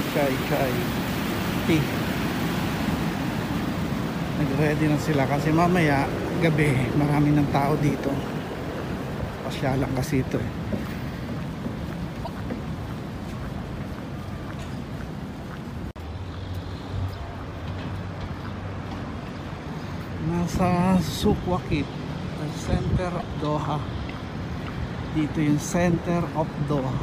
chai, chai tea. Nag-ready na sila kasi mamaya gabi marami ng tao dito. Pasyalan kasi ito eh. Nasa Sukwakit, the center of Doha. Dito yung center of Doha.